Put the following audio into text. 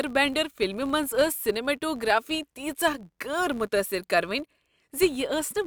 Bender فلمہ منٛز ٲس سینماٹوگرافی تیژاہ غٲر متٲثر کرونۍ زِ یہ ٲس نہٕ